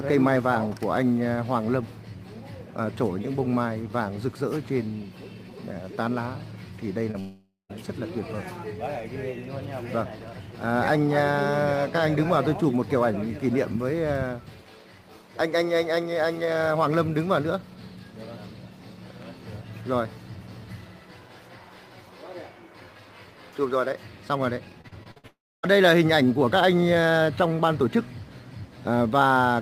cây mai vàng của anh à, Hoàng Lâm à, trổ những bông mai vàng rực rỡ trên À, tán lá thì đây là một rất là tuyệt vời. Vâng, à, anh à, các anh đứng vào tôi chụp một kiểu ảnh kỷ niệm với à, anh anh anh anh anh, anh Hoàng Lâm đứng vào nữa. Rồi. Chụp rồi đấy, xong rồi đấy. đây là hình ảnh của các anh trong ban tổ chức và